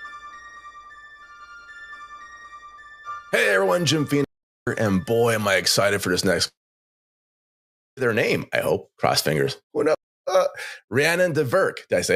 Hey everyone, Jim Phoenix and boy, am I excited for this next their name. I hope, cross fingers. Who knows? Uh, Rhiannon D'Averc. Did I say